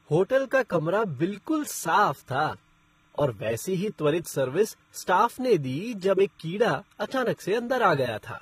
Hotel का कमरा बिलकुल साफ था, और वैसी ही त्वरित सर्विस स्टाफ़ ने दी जब एक कीड़ा अचानक से अंदर आ गया था।